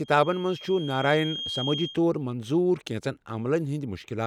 کِتابن منز چھُ ناراین سمٲجی طور منظوٗر کینژن عملن ہٕنٛدۍ مُشکِلات